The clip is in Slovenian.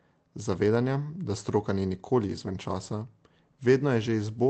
Z zavedanjem, da stroka ni nikoli izven časa, vedno je že izbor,